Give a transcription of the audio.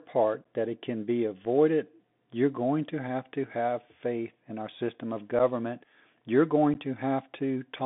part that it can be avoided you're going to have to have faith in our system of government. You're going to have to